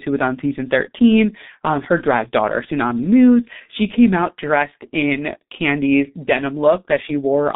who was on season 13, um, her drag daughter, Xunami Muse. She came out dressed in Kandy's denim look that she wore